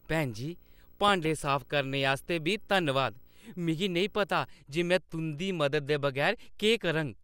भैन जी, भांडे साफ करने आस्तै बी धन्नवाद । मिगी नेईं पता जे में तुंʼदी मददा दे बगैर केह् करङ।